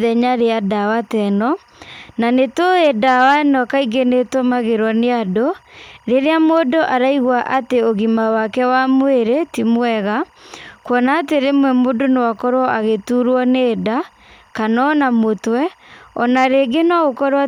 ithenya rĩa ndawa ta ĩno, nanĩtuĩ ndawa ĩno kaingĩ nĩtũmagĩrwo nĩ andũ, rĩrĩa mũndũ araigua atĩ ũgima wake wa mwĩrĩ, ti mwega, kuona atĩ rĩmwe mũndũ no akorwo agĩturwo nĩ nda, kana ona mũtwe, ona rĩngĩ no ũkorwo